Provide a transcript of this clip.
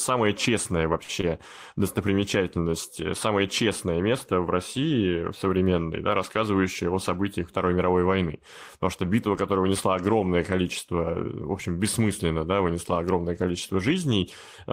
самая честная вообще достопримечательность, э, самое честное место в России современной, да, рассказывающее о событиях Второй мировой войны. Потому что битва, которая вынесла огромное количество, э, в общем, бессмысленно, да, вынесла огромное количество жизней,